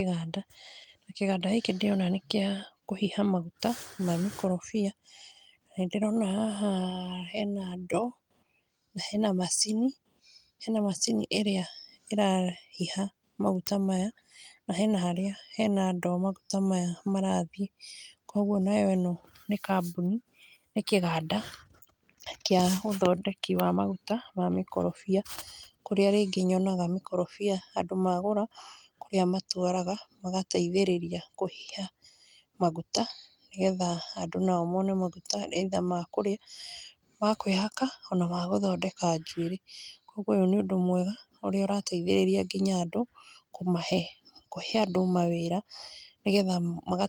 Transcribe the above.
kĩganda na kĩganda gĩkĩ nĩ ndĩrona nĩ gĩa kũhĩha magũta ma mũkorobia na ndĩrona haha hena ndo na hena macĩnĩ, hena macĩnĩ ĩrĩa hĩha magũta maya na hena harĩa hena ndo harĩa magũta maya marathĩe kwogo nayo ĩno nĩ kabmũnĩ nĩ kĩganda kĩa ũthondekĩ wa magũta wa mĩkorobia, kũrĩa rĩngĩ nyonaga mĩkorobia andũ magũra kũrĩa matwaraga magateĩthĩrĩrĩa kũhĩha magũta nĩ getha andũ nao mone magũta either ma kũrĩa ma kwĩhaka ona magũthondeka njũĩrĩ. Kwogwo ũyũ nĩ ũndũ mwega ũrĩa ũrateĩthĩrĩrĩa ngĩnya andũ kũmahe kũhe andũ mawĩra nĩ getha magatĩga